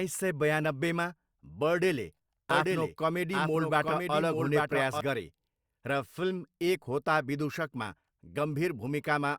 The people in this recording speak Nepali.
सय बयानब्बेमा, बर्डेले आफ्नो कमेडी मोल्डबाट अलग हुने प्रयास गरे र फिल्म एक होता विदुशकमा गम्भीर भूमिकामा